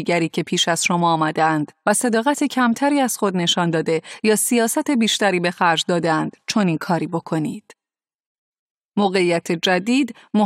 دیگری که پیش از شما آمدند و صداقت کمتری از خود نشان داده یا سیاست بیشتری به خرج دادند چون این کاری بکنید. موقعیت جدید